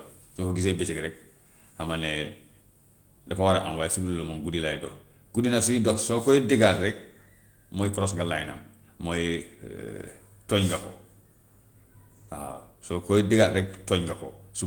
soo ko gisee bëccëg rek xamal ne dafa war a am, waaye su dul loolu moom guddi lay dox, guddi nag suy dox soo koy dëgga rek mooy cross nga line am, mooy tooñ nga ko, waaw soo koy dëgga rek tooñ nga ko, su